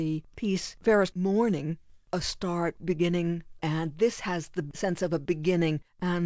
the piece Fairest Morning, a start, beginning, and this has the sense of a beginning, and